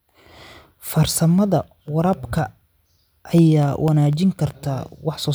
Farsamada waraabka ayaa wanaajin karta wax soo